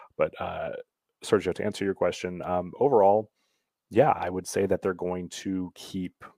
But uh, Sergio, to answer your question, um, overall, yeah, I would say that they're going to keep.